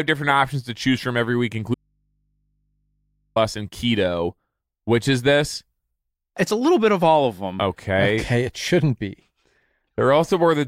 different options to choose from every week, including Plus, and Keto. Which is this? It's a little bit of all of them. Okay. Okay, it shouldn't be. There are also more than